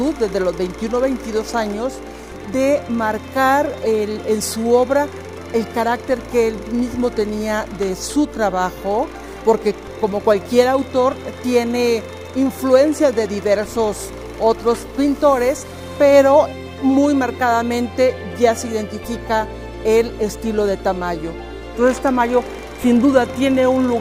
desde los 21 22 años, de marcar en su obra el carácter que él mismo tenía de su trabajo porque como cualquier autor tiene influencias de diversos otros pintores, pero muy marcadamente ya se identifica el estilo de Tamayo. Entonces Tamayo sin duda tiene un